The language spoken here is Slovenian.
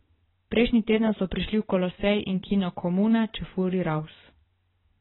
Prejšnji teden so prišli v Kolosej in kino Komuna Čefurji raus!